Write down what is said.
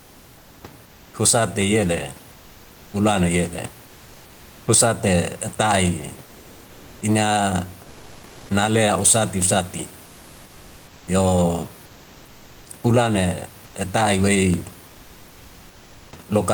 husate yele ulana yele, husate ta'i ina nale usati usati yo ulane eta iwei lokai